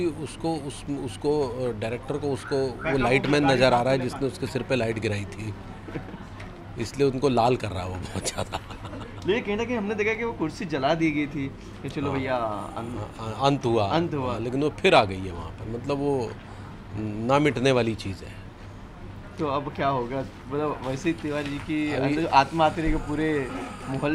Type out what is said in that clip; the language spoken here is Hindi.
उसको उस उसको डायरेक्टर को उसको वो लाइट मैन नज़र आ रहा है जिसने उसके सिर पे लाइट गिराई थी इसलिए उनको लाल कर रहा है वो बहुत ज़्यादा नहीं कहीं ना हमने देखा कि वो कुर्सी जला दी गई थी कि चलो भैया हाँ, अं- हाँ, हाँ, अंत हुआ अंत हुआ लेकिन वो फिर आ गई है वहाँ पर मतलब वो ना मिटने वाली चीज़ है तो अब क्या होगा मतलब वैसे तिवारी जी की आत्मा आते पूरे मोहल्ले